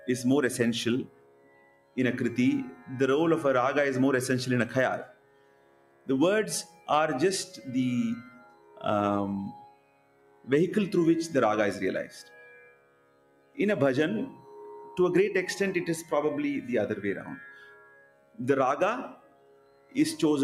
is more essential in a kriti. The role of a raga is more essential in a khayal. The words are just the um, vehicle through which the raga is realized in a bhajan, to a great extent, it is probably the other way around. The raga is chosen,